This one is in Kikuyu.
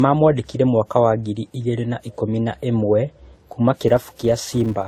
nĩmamũandĩkire mwaka wa ngiri igĩrĩ na na ikũmi na ĩmwe kuma kĩrabu kĩa Simba